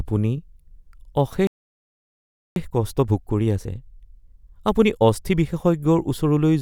আপুনি অশেষ কষ্ট ভোগ কৰি আছে। আপুনি অস্থি বিশেষজ্ঞৰ ওচৰলৈ